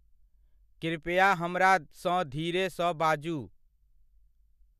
कृपया हमरा सँ धीरे सऽ बाजू।